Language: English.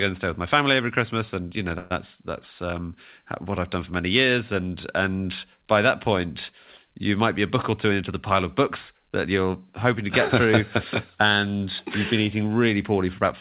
go and stay with my family every Christmas, and you know that's that's um, what I've done for many years. And and by that point, you might be a book or two into the pile of books that you're hoping to get through, and you've been eating really poorly for about